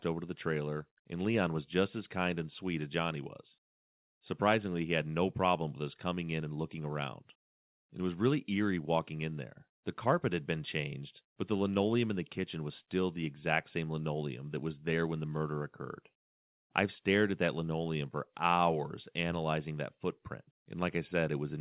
over to the trailer, and Leon was just as kind and sweet as Johnny was. Surprisingly, he had no problem with us coming in and looking around. It was really eerie walking in there. The carpet had been changed, but the linoleum in the kitchen was still the exact same linoleum that was there when the murder occurred. I've stared at that linoleum for hours analyzing that footprint, and like I said, it was an